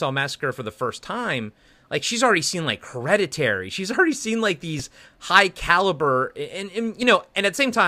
Chainsaw Massacre for the first time, like she's already seen like Hereditary, she's already seen like these high caliber, and, and you know, and at the same